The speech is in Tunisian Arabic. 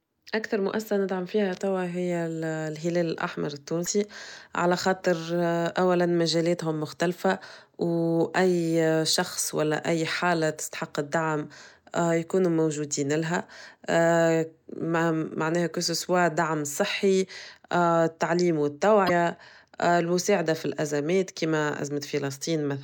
أكثر مؤسسة ندعم فيها توا هي الهلال الأحمر التونسي على خاطر أولا مجالاتهم مختلفة وأي شخص ولا أي حالة تستحق الدعم يكونوا موجودين لها معناها كو سوسوا دعم صحي التعليم والتوعية المساعدة في الأزمات كما أزمة فلسطين